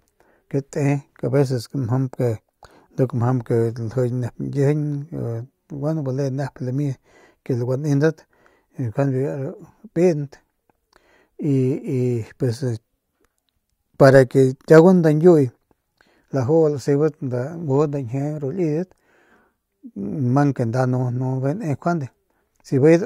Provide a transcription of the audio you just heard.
que te aveces mjamp ke nduk ljiñ nep nkijiñ bueno bale nep lami ke lagua nendat njuande ru nep piint y y pues para ke kiauguan nda ñkiuy laju lasebat lamudat nda ñjie ru liyet mang ke nda nu nu bijiy ne njuande si bijiy